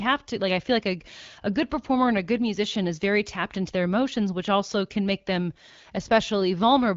have to like I feel like a a good performer and a good musician is very tapped into their emotions which also can make them especially vulnerable